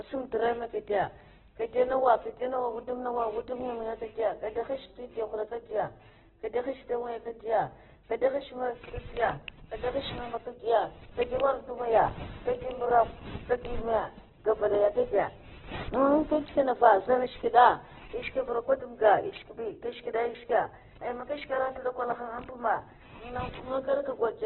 asim dira man kadè, kadè nawa kadè nawa a wudam nawa wudam hi man kadè, kadè hashè skwi ndiya a hud aka ndiya, kadè hashè dau ngaya kadè hashè maggi ngaya aka nfiya kade hash meme aka giya kade nwara ndun'ngaya ka de mburok kade gi meme gabakdaya kade man kan ndikana va zan shke da? Ashika mburokwa a dhoumga shke bi ka shke da ahshka ai man nka shke aranta de kwa, lalahamdu ma nga gdakak godiya